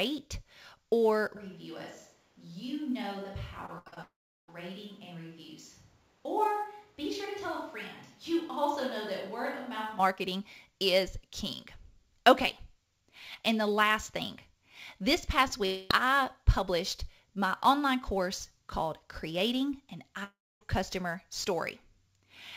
rate or review us. You know the power of rating and reviews. Or be sure to tell a friend. You also know that word of mouth marketing is king. Okay, and the last thing this past week, I published my online course called Creating an Customer Story.